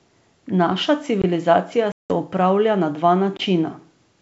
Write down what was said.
Naša civilizacija upravlja na dva načina.